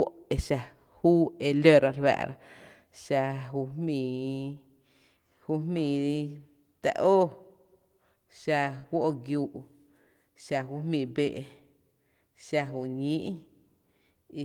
e xa, júú e lóra re fáá’ra: xa ju jmíií, ju jmíií tⱥ óó, xa fó’ giúu’ xa ju jmíií bee’, xa ju ñíí’, i